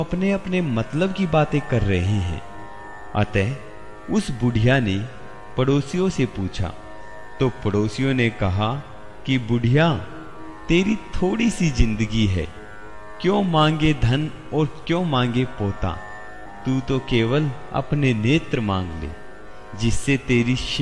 अपने अपने मतलब की बातें कर रहे हैं अतः उस बुढ़िया ने पड़ोसियों से पूछा तो पड़ोसियों ने कहा कि बुढ़िया तेरी थोड़ी सी जिंदगी है क्यों मांगे धन और क्यों मांगे पोता तू तो केवल अपने नेत्र मांग ले जिससे तेरी